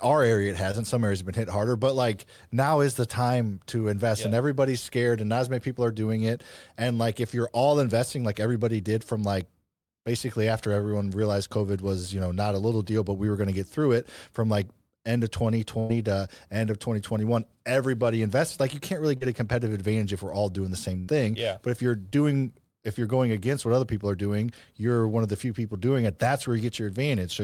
our area, it hasn't. Some areas have been hit harder, but like now is the time to invest, yeah. and everybody's scared, and not as many people are doing it. And like if you're all investing, like everybody did from like basically after everyone realized COVID was, you know, not a little deal, but we were going to get through it from like end of 2020 to end of 2021 everybody invested. like you can't really get a competitive advantage if we're all doing the same thing yeah but if you're doing if you're going against what other people are doing, you're one of the few people doing it. That's where you get your advantage. So